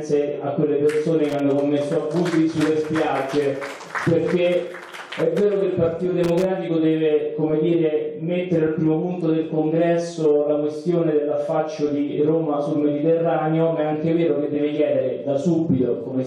a quelle persone che hanno commesso abusi sulle spiagge perché è vero che il Partito Democratico deve, come dire, mettere al primo punto del congresso la questione dell'affaccio di Roma sul Mediterraneo, ma è anche vero che deve chiedere da subito, come